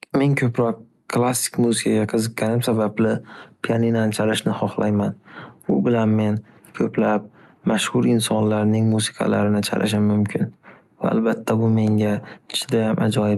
Men ko’proq klassik qo’shiqqa qiziqqanim tufayli pianinani chalishmi xohlayman. U bilan men ko’plab mashxur insonlarning musiqalarini chalishim mumkin. Va albatta bu menga judayam ajoyib